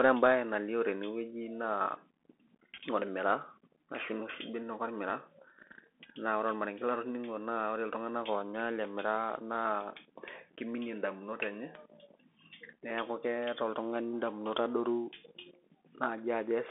ore ebae nalioo tene naa olmiraa, naa ore ormarenke latoning'o naa ore iltunganak oonya ele miraa naa kiminie idamunot enye, neeku keeta oltungani idamunot adoru, naajo ajo